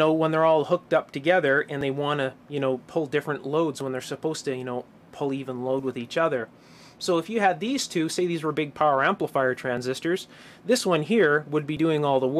know when they're all hooked up together and they want to you know pull different loads when they're supposed to you know pull even load with each other so if you had these two say these were big power amplifier transistors this one here would be doing all the